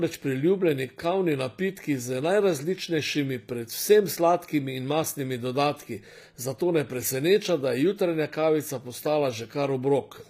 priljubljeni kavni napitki z najrazličnejšimi, predvsem sladkimi in mastnimi dodatki, zato ne preseneča, da je jutranja kavica postala že kar obrok.